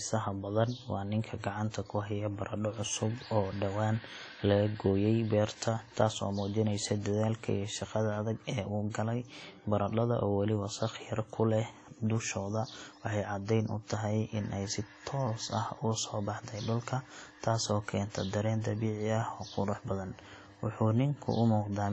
xiisaha badan waa ninka gacanta ku haya baradho cusub oo dhawaan laga gooyay beerta, taas oo muujinaysa dadaalka iyo shaqada adag ee uu galay. Baradhada oo weli wasakh yar ku leh dushooda waxay caddeyn u tahay in ay si toos ah uga soo baxday dhulka, taasoo keenta dareen dabiici ah oo qurux badan. Wuxuu ninku u muuqdaa